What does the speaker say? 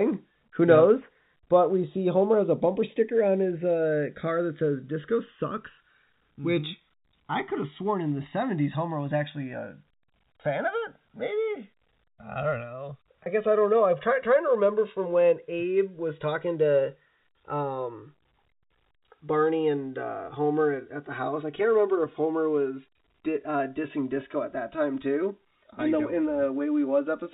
who knows? Yep. But we see Homer has a bumper sticker on his uh, car that says "Disco sucks," mm-hmm. which I could have sworn in the '70s Homer was actually a fan of it. Maybe I don't know. I guess I don't know. I'm trying trying to remember from when Abe was talking to um, Barney and uh, Homer at, at, the house. I can't remember if Homer was di- uh, dissing disco at that time too in I the know. in the way we was episode,